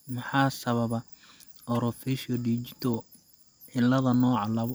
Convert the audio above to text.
Maxaa sababa orofaciodigital ciilada nooca laabo?